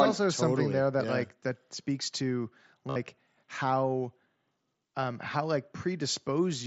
it's also something there that yeah. like that speaks to like how um, how like predisposed